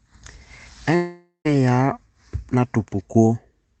keyaa natupukuo.